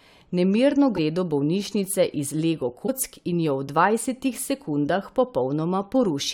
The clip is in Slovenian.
Nemirno gre do bolnišnice iz lego kock in jo v dvajsetih sekundah popolnoma poruši.